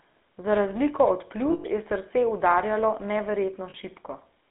Za razliko od pljuč, je srce udarjalo neverjetno šibko.